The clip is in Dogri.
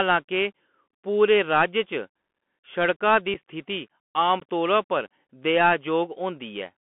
हालांके, पूरे राज्य च सड़का दी स्थिति आमतौरै पर दया जोग होंदी ऐ।